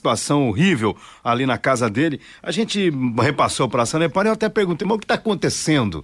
situação horrível ali na casa dele. A gente repassou para a Sanepar e eu até perguntei, mas o que está acontecendo?